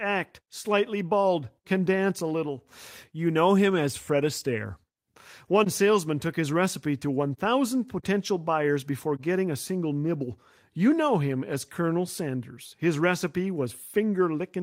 act, slightly bald, can dance a little. You know him as Fred Astaire. One salesman took his recipe to 1,000 potential buyers before getting a single nibble. You know him as Colonel Sanders. His recipe was finger lickin'